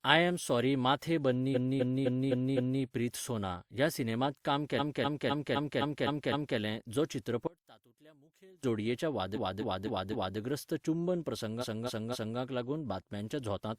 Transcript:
I am sorry Mathe Banni Preethsona ह्या सिनेमांत काम केलें जो चित्रपट तातूंतल्या मुखेल जोडयेच्या वादग्रस्त चुंबन प्रसंगाक लागून बातम्यांच्या झोतांत